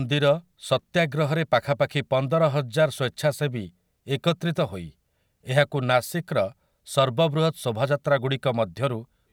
ମନ୍ଦିର ସତ୍ୟାଗ୍ରହରେ ପାଖାପାଖି ପନ୍ଦରହଜାର ସ୍ୱେଚ୍ଛାସେବୀ ଏକତ୍ରିତ ହୋଇ ଏହାକୁ ନାସିକର ସର୍ବବୃହତ ଶୋଭାଯାତ୍ରାଗୁଡ଼ିକ ମଧ୍ୟରୁ